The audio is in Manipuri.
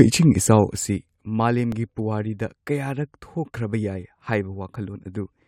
ꯏꯁꯤꯡ ꯏꯆꯥꯎ ꯑꯁꯤ ꯃꯥꯂꯦꯝꯒꯤ ꯄꯨꯋꯥꯔꯤꯗ ꯀꯌꯥꯔꯛ ꯊꯣꯛꯈ꯭ꯔꯕ ꯌꯥꯏ ꯍꯥꯏꯕ ꯋꯥꯈꯜꯂꯣꯟ ꯑꯗꯨ